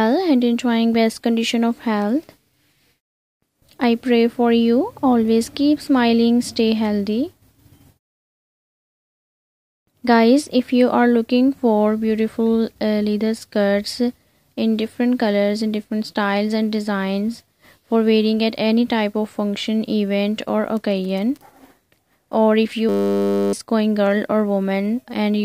well, and enjoying best condition of health. I pray for you. Always keep smiling, stay healthy. Guys, if you are looking for beautiful uh, leather skirts in different colors, in different styles and designs for wearing at any type of function, event, or occasion or if you office going girl or woman and